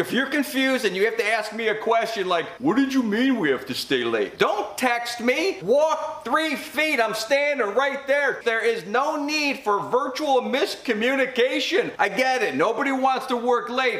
if you're confused and you have to ask me a question like, what did you mean we have to stay late? Don't text me. Walk three feet. I'm standing right there. There is no need for virtual miscommunication. I get it. Nobody wants to work late,